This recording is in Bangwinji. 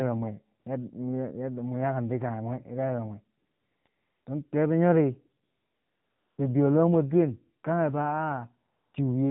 mwe, eh yadda mo, mo yakenti ki rayuwa mwe, kebo nyori, bibeiyo loh mwe duwen kanghe ki a'a chi wiye